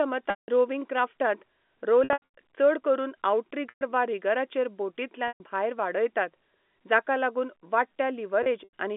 roving क्राफ्टांत, rowlock चड करून आऊट्रिगर वा रिगराचेर बोटींतल्यान भायर वाडयतात, जाका लागून वाडट्या लीव्हरेज आनी